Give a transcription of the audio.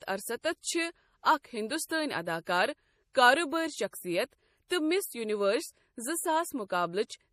ارستتھ چھِ اکھ ہندوستٲنی اداکارٕ کارٕبٲرۍ شخصیت تہٕ مِس یونیورس زٕ ساس مقابلٕچ